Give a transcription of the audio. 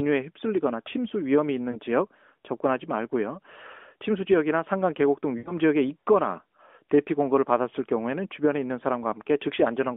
급류에 휩쓸리거나 침수 위험이 있는 지역 접근하지 말고요. 침수 지역이나 산간 계곡 등 위험 지역에 있거나 대피 공고를 받았을 경우에는 주변에 있는 사람과 함께 즉시 안전한